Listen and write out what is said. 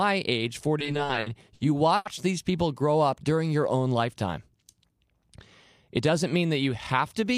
my age, 49, you watch these people grow up during your own lifetime. It doesn't mean that you have to be